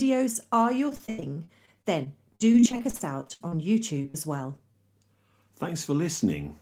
videos are your thing, then do check us out on YouTube as well. Thanks for listening.